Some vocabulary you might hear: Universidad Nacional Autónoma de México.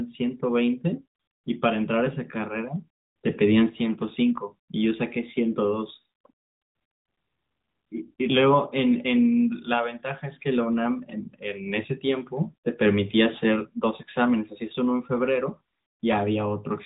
120 y para entrar a esa carrera te pedían 105 y yo saqué 102 y, y luego, en, en la ventaja es que la UNAM en, en ese tiempo te permitía hacer dos exámenes, así es uno en febrero y había otro